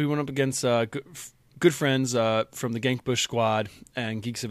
we went up against uh, good, good, friends uh, from the Gankbush Squad and Geeks of